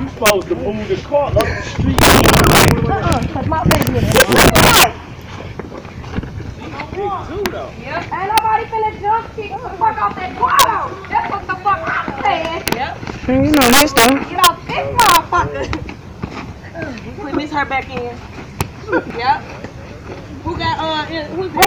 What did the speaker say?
supposed to move the car up the street Uh-uh, because my baby is though. Ain't nobody finna jump kick the fuck off that car though. That's what the fuck I'm saying. Yep. And you know his though. Get off this motherfucker. we Miss her back in. yep.